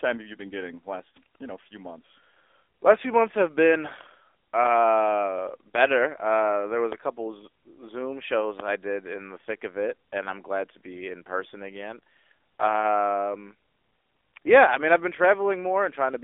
time have you been getting last you know few months? Last few months have been uh better uh there was a couple z- zoom shows i did in the thick of it and i'm glad to be in person again um yeah, I mean, I've been traveling more and trying to be